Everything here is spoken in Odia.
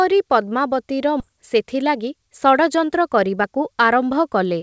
ପଦ୍ମାବତୀର ସେଥିଲାଗି ଷଡ଼ଯନ୍ତ୍ର କରିବାକୁ ଆରମ୍ଭ କଲେ ।